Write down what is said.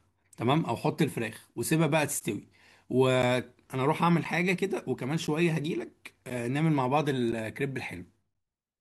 تمام او حط الفراخ وسيبها بقى تستوي وانا اروح اعمل حاجة كده وكمان شوية هجيلك آه، نعمل مع بعض الكريب الحلو